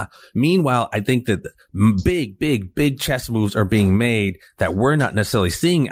Meanwhile, I think that big, big, big chess moves are being made that we're not necessarily seeing.